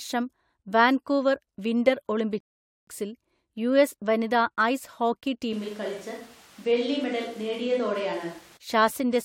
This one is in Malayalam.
വർഷം വാൻകൂവർ വിന്റർ ഒളിമ്പിക്‌സിൽ യുഎസ് വനിതാ ഐസ് ഹോക്കി ടീമിൽ കളിച്ച്, വെള്ളി മെഡൽ നേടിയതോടെയാണ് ഷാസിന്റെ